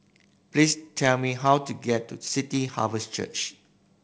please tell me how to get to City Harvest Church